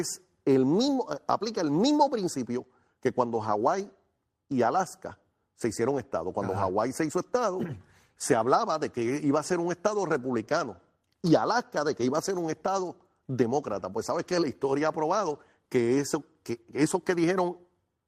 es el mismo, aplica el mismo principio que cuando Hawái y Alaska se hicieron Estado. Cuando Hawái se hizo Estado, se hablaba de que iba a ser un Estado republicano y Alaska de que iba a ser un Estado demócrata. Pues sabes que la historia ha probado que, eso, que esos que dijeron